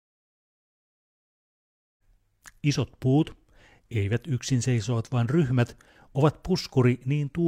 voisi minimoida meren äärellä. Isot puut, eivät yksin seisovat vaan ryhmät, ovat puskuri niin